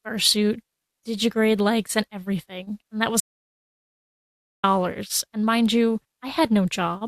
fursuit, digigrade legs and everything. And that was dollars. And mind you, I had no job.